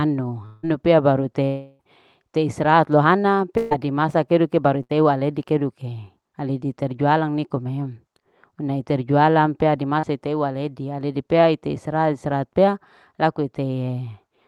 anu. anu pea baru ite tei istrahat lohana pea dimasa keduke. keduke baru iteu aledii keduke aledi taru jualan nikome unei teri jualan pe adimasa peu aledi pea ite istirahat. istirahat pea laku ite ye